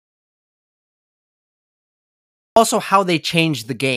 also how they changed the game,